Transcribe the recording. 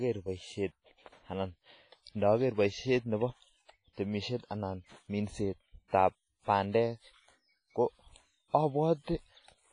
ndager boisyoni Bo temisiet anan ko minset ab bandek keboisyet